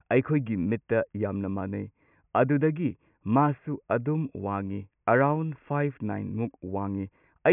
ꯑꯩꯈꯣꯏꯒꯤ ꯃꯤꯠꯇ ꯌꯥꯝꯅ ꯃꯥꯅꯩ ꯑꯗꯨꯗꯒꯤ ꯃꯥꯁꯨ ꯑꯗꯨꯝ ꯋꯥꯡꯉꯤ ꯑꯦꯔꯥꯎꯟ ꯐꯥꯐ ꯅꯥꯏꯟꯃꯨꯛ ꯋꯥꯡꯉꯤ